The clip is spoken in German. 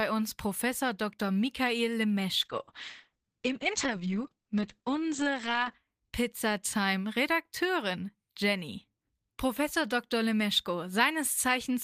bei uns Professor Dr. Michael Lemeschko. Im Interview mit unserer Pizza Time Redakteurin Jenny. Professor Dr. Lemeschko, seines Zeichens